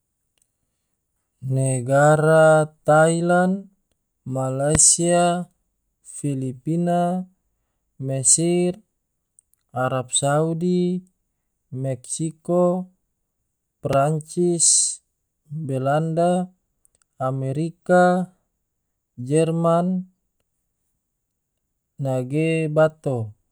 Negara tailan, malasya, filipina, mesir, arab saudi, meksiko, prancis, belanda, amerika, jerman, nage bato.